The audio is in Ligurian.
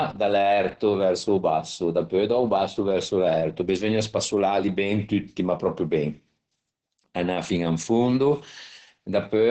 da l'ærto verso o basso, dapeu da-o basso verso l'ærto, beseugna spassolâli tutti ben ma pròpio ben. Anâ fiña in fondo, dapeu,